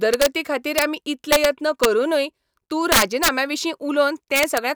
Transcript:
उदरगती खातीर आमी इतले यत्न करुनूय तूं राजिनाम्याविशीं उलोवन ते सगळे